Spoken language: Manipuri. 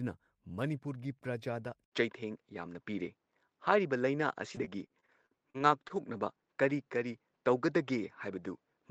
ꯃꯅꯤꯄꯨꯔꯒꯤ ꯄ꯭ꯔꯖꯥꯗ ꯆꯩꯊꯦꯡ ꯌꯥꯝꯅ ꯄꯤꯔꯦ ꯍꯥꯏꯔꯤꯕ ꯂꯥꯏꯅꯥ ꯑꯁꯤꯗꯒꯤ ꯉꯥꯛꯊꯣꯛꯅꯕ ꯀꯔꯤ ꯀꯔꯤ ꯇꯧꯒꯗꯒꯦ ꯍꯥꯏꯕꯗꯨ ꯃꯌꯥꯝ